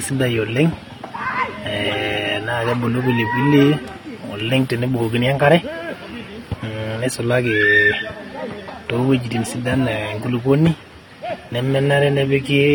kesidai oleng na kebulu pilipili oleng tenebukokini enkare ,neisulaki towuejitin sidan enkulukuoni nemenare nepiki